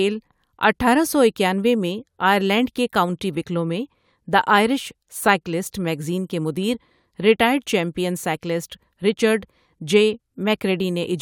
کھیل اٹھارہ سو اکیانوے میں آئرلینڈ کے کاؤنٹی وکلو میں دی آئرش سائیکلسٹ میگزین کے مدیر retired champion cyclist Richard J McCready نے